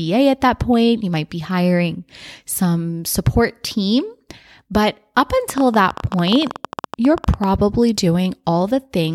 VA at that point. You might be hiring some support team. But up until that point, you're probably doing all the things